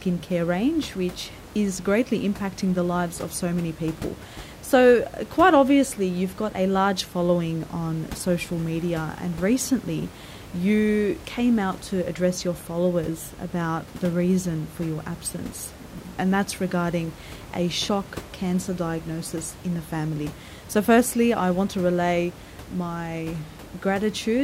skincare range, which is greatly impacting the lives of so many people. So, quite obviously, you've got a large following on social media, and recently you came out to address your followers about the reason for your absence, and that's regarding a shock cancer diagnosis in the family. So, firstly, I want to relay my gratitude